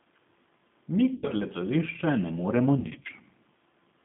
Mi kot letališče ne moremo nič.